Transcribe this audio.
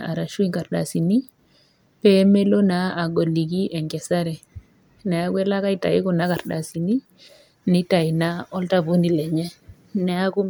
anaa inkardasini pee melo naa agoliki enkesare, neaku elo ake aitayu kuna kardasini neitayu naa oltaponi lenye, neaku